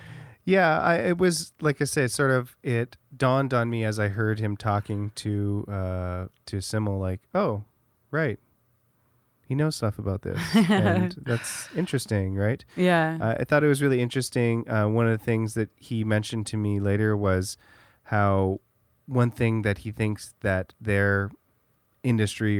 Yeah, I, it was like I say, sort of it dawned on me as I heard him talking to uh, to Simmel, like, oh, right, he knows stuff about this, and that's interesting, right? Yeah, uh, I thought it was really interesting. Uh, one of the things that he mentioned to me later was how one thing that he thinks that their industry